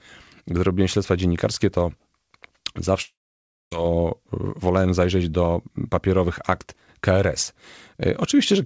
gdy robiłem śledztwa dziennikarskie, to zawsze, to e, wolałem zajrzeć do papierowych akt KRS. E, oczywiście, że